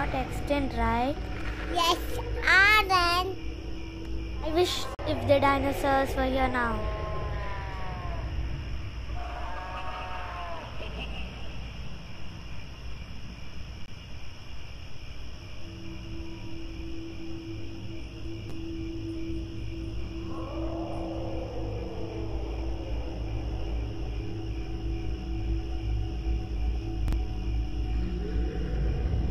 extinct, right? Yes, Aryan. I wish if the dinosaurs were here now.